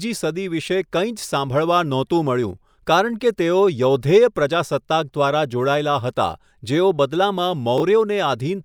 સદી વિશે કંઇ જ સાંભળવા નહોતું મળ્યું કારણ કે તેઓ યૌધેય પ્રજાસત્તાક દ્વારા જોડાયેલા હતા જેઓ બદલામાં મૌર્યોને આધિન